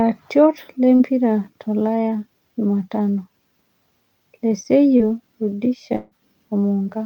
Iratiot lempira tolaya Jumatano; leseyio, rudisha oo Mnka